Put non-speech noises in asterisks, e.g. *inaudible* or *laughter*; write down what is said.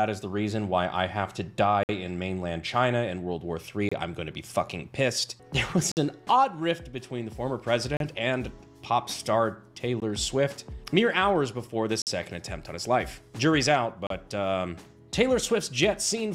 is the reason why I have to die in mainland China in World War III, I'm going to be fucking pissed. *laughs* There was an odd rift between the former president and pop star Taylor Swift mere hours before the second attempt on his life. Jury's out, but um, Taylor Swift's jet seen